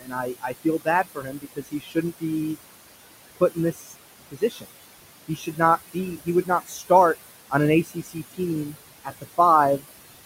and I I feel bad for him because he shouldn't be put in this position. He should not be. He would not start on an ACC team at the five